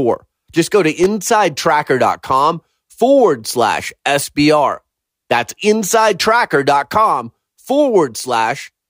Just go to insidetracker.com forward slash SBR. That's insidetracker.com forward slash